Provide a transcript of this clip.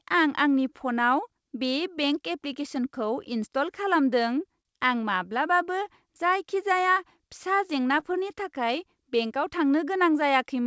आं आंनि फ'नाव बे बेंक एप्लिकेशनखौ इनस्टल खालामदों, आं माब्लाबाबो जायखिजाया फिसा जेंनाफोरनि थाखाय बेंकाव थांनो गोनां जायाखैमोन।